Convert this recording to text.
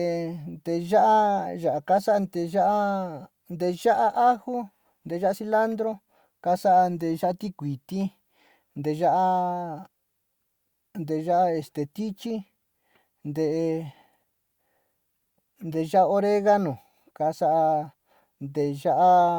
nteya´a ya´a kasa´a nteyoo, nteyaa aju, nteyaa cilantro, kasa´a nte yaa tikuiti, nteyaa, nteyaa tichi te´e, nteya´a oregano, kasaa nteya´a.